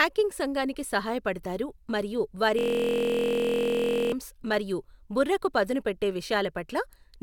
hacking సంఘానికి సహాయపడతారు మరియు వారి సిస్టమ్స్ మరియు బుర్రకు పదునుపెట్టే విషయాల పట్ల